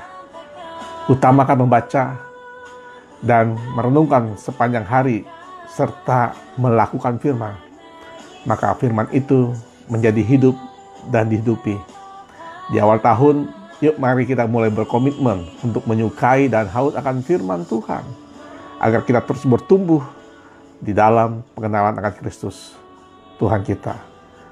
Utamakan membaca dan merenungkan sepanjang hari serta melakukan firman. Maka firman itu menjadi hidup dan dihidupi. Di awal tahun, yuk mari kita mulai berkomitmen untuk menyukai dan haus akan firman Tuhan agar kita terus bertumbuh di dalam pengenalan akan Kristus Tuhan kita.